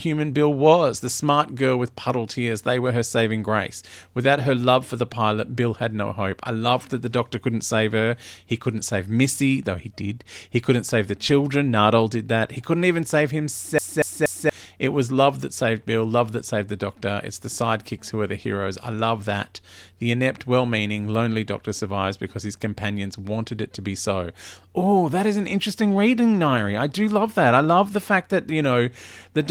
human Bill was. The smart girl with puddle tears, they were her saving grace. Without her love for the pilot, Bill had no hope. I loved that the doctor couldn't save her. He couldn't save Missy, though he did. He couldn't save the children. Nardole did that. He couldn't even save himself. It was love that saved Bill. Love love that saved the Doctor. It's the sidekicks who are the heroes. I love that. The inept, well meaning, lonely Doctor survives because his companions wanted it to be so. Oh, that is an interesting reading, Nairi. I do love that. I love the fact that, you know, the